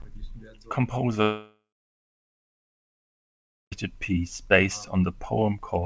Composer orchestrated piece based on the poem called